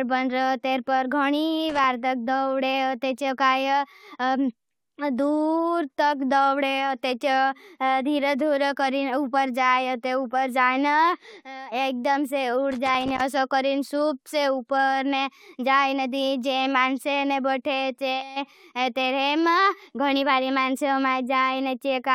बन रो। तेर पर घणी वार तक दोड़े। अते चो काई दूर तक दोड़े। अते चो धीर धूर करें उपर जाए। अते उपर जाए न एकड़म से उड़ जाए। न असर करें सूप से उपर ने जाए न दीज़े मांसे न बठेचे। तेर हेम घणी भारी मांसे माई जाए न चेकाई